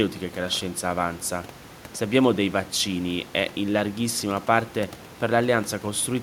che la scienza avanza. Se abbiamo dei vaccini è in larghissima parte per l'alleanza costruita